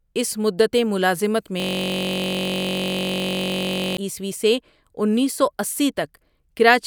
اس مُدتِ ملازمت میں عیسوی ؁ سے اینس سو اسی تک کراچی